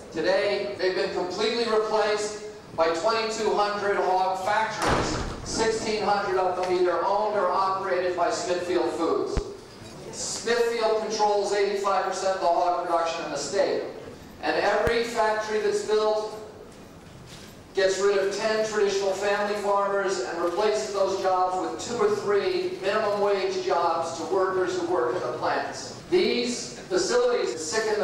Today, they've been completely replaced by 2,200 hog factories, 1,600 of them either owned or operated by Smithfield Foods. Smithfield controls 85% of the hog production in the state. And every factory that's built gets rid of 10 traditional family farmers and replaces those jobs with two or three minimum wage jobs to workers who work in the plants. These facilities sicken